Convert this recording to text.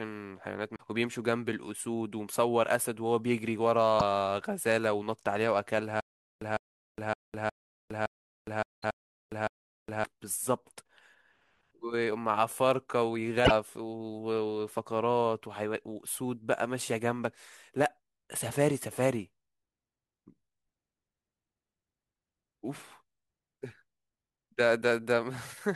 عشان حيوانات وبيمشوا جنب الأسود ومصور أسد وهو بيجري ورا غزالة ونط عليها وأكلها بالظبط ومع فرقة ويغنوا بقى ف- و- وفقرات وحيوان وأسود بقى ماشية جنبك لا سفاري سفاري أوف ده ده ده